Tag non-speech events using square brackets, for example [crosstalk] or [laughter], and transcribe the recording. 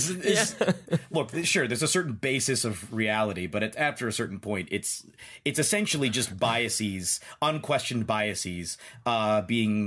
yeah. [laughs] look, sure, there's a certain basis of reality, but it, after a certain point, it's it's essentially just biases, unquestioned biases, uh, being